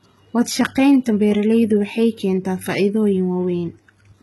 Wadashaqeynta beeralaydu waxay keentaa faa'iidooyin waaweyn.